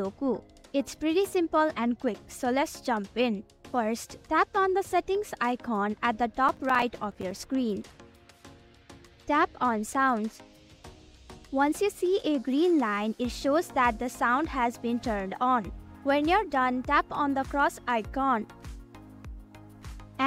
Woodoku. It's pretty simple and quick, so let's jump in. First, tap on the settings icon at the top right of your screen. Tap on sounds. Once you see a green line, it shows that the sound has been turned on. When you're done, tap on the cross icon.